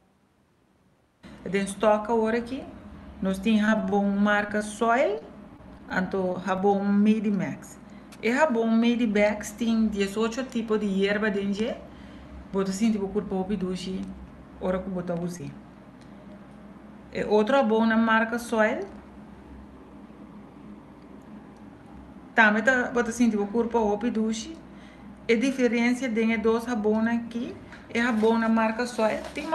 den stoka ora ki nos tin rabon marca soil anto rabon made max e rabon made max tem 18 tipos de erva denje boto sim tipo corpo bidushi ora que boto abuse e outro rabon na marca soil também tá boto sim tipo corpo bidushi e diferença tem dois rabona aqui e rabona marca soil tem